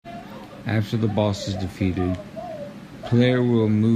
After the boss is defeated, the player will move